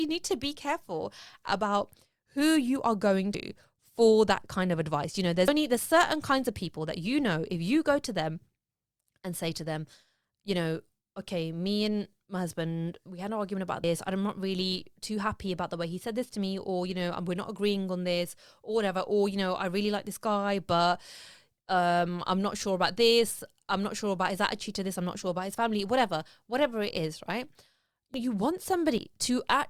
you need to be careful about who you are going to for that kind of advice. You know, there's only there's certain kinds of people that you know if you go to them and say to them, you know, okay, me and my husband, we had an argument about this. I'm not really too happy about the way he said this to me, or, you know, we're not agreeing on this, or whatever. Or, you know, I really like this guy, but um, I'm not sure about this. I'm not sure about his attitude to this. I'm not sure about his family, whatever, whatever it is, right? You know, you want somebody to